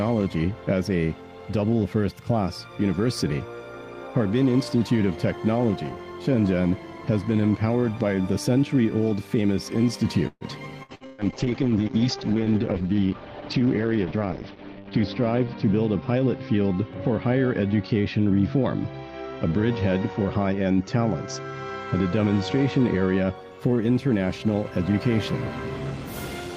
Technology as a double first class university, Harbin Institute of Technology, Shenzhen, has been empowered by the century old famous institute and taken the east wind of the two area drive to strive to build a pilot field for higher education reform, a bridgehead for high end talents, and a demonstration area for international education.